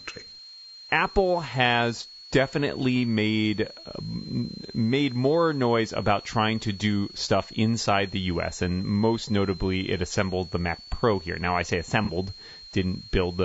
country? Apple has definitely made uh, made more noise about trying to do stuff inside the US and most notably it assembled the Mac Pro here. Now I say assembled, didn't build the